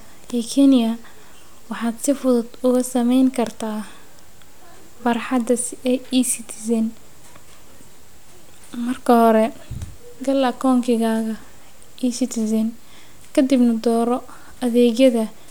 kenya waxaa si fuduud oga sameyni kartaa farxaada e_citizen marka hore ila doro adegyaada